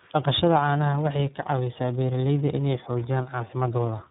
Dhaqashada caanaha waxay ka caawisaa beeralayda inay xoojiyaan caasimadooda.